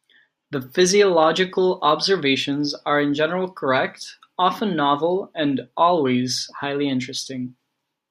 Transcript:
The physiological observations are in general correct, often novel, and always highly interesting.